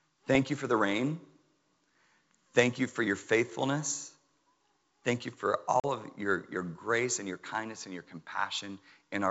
Thank you for the rain. Thank you for your faithfulness. Thank you for all of your, your grace and your kindness and your compassion in our